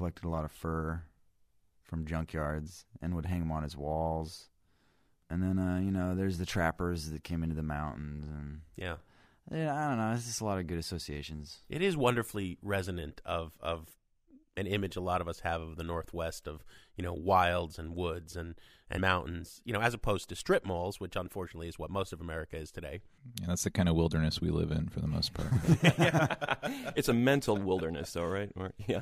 collected a lot of fur from junkyards and would hang them on his walls. And then, uh, you know, there's the trappers that came into the mountains and yeah. I don't know. It's just a lot of good associations. It is wonderfully resonant of of an image a lot of us have of the northwest of you know wilds and woods and and mountains you know as opposed to strip malls which unfortunately is what most of america is today yeah that's the kind of wilderness we live in for the most part it's a mental wilderness though right yeah